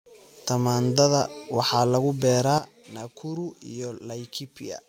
Tamaandhada waxaa lagu beeraa Nakuru iyo Laikipia.